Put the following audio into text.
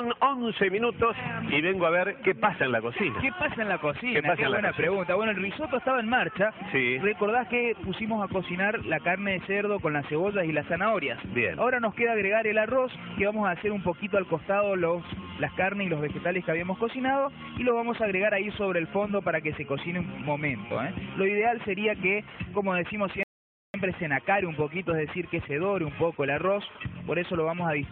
11 minutos y vengo a ver qué pasa en la cocina. ¿Qué pasa en la cocina? ¿Qué buena pregunta. Bueno, el risotto estaba en marcha. Sí. Recordás que pusimos a cocinar la carne de cerdo con las cebollas y las zanahorias. Bien. Ahora nos queda agregar el arroz, que vamos a hacer un poquito al costado los las carnes y los vegetales que habíamos cocinado y los vamos a agregar ahí sobre el fondo para que se cocine un momento. ¿eh? Lo ideal sería que, como decimos siempre, se nacare un poquito, es decir, que se dore un poco el arroz por eso lo vamos a